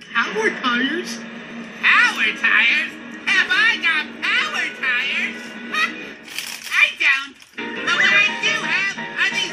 power tires? Power tires?